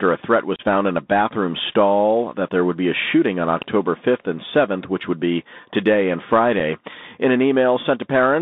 a threat was found in a bathroom stall that there would be a shooting on October 5th and 7th, which would be today and Friday. In an email sent to parents,